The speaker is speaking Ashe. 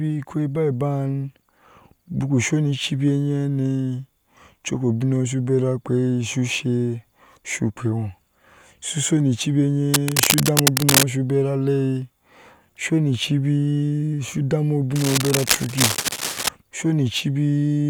i koba iban bukuk sheni icibi eyehane coko obig eno ushu bera akpei, shu shu, shu kpeŋo shu shoni kibi eye, shu damu ubiŋ eŋo shubera a lɛɛi shoni kibi, shu dami ubig eŋo shu beara. a tuki shoni icibi